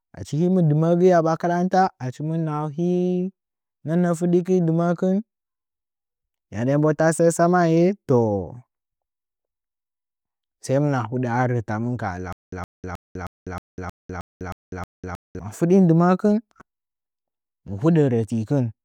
achi him dɨmə’ə a bwa makaranta achi mɨ nahau hii nən nə fuɗɨkɨn dɨmə’əkɨn ya ndan bo tasə səə tsamanye toh sai hɨmna huɗə arətəmɨn ka hala rim dɨmə’əkɨn mɨ hudə rəti rim